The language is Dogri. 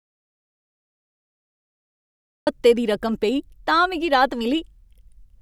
भत्ते दी रकम पेई तां मिगी राहत मिली।